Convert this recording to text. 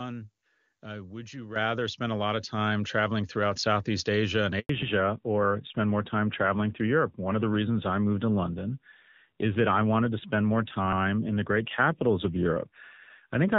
One, uh, would you rather spend a lot of time traveling throughout Southeast Asia and Asia or spend more time traveling through Europe? One of the reasons I moved to London is that I wanted to spend more time in the great capitals of Europe. I think I've